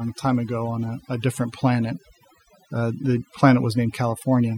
time ago on a, a different planet. Uh, the planet was named California,